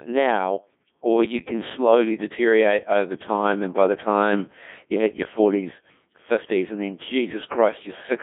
now or you can slowly deteriorate over time. And by the time you hit your 40s, 50s, and then Jesus Christ, your 60s